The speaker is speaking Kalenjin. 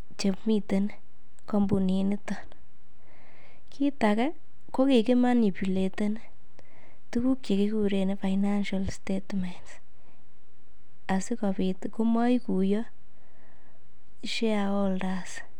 chemiten kompuninito, kit age ko kigimanipulaten tuguk che kiguren financial statements asikobit komaiguyo shareholders